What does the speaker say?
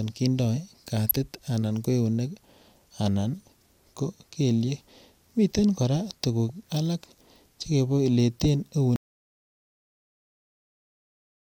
kindo katit anan ko eunek anan ko kelyek. Miten koraa tuguk alak che kibo kileten eunek